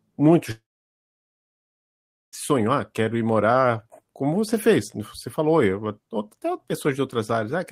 muitos sonho, ah, quero ir morar, como você fez, você falou, eu, até pessoas de outras áreas, ah,